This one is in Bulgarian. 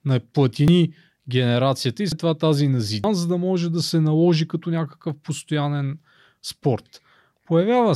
на платини генерацията и след това тази на Зидан, за да може да се наложи като някакъв постоянен спорт. Появява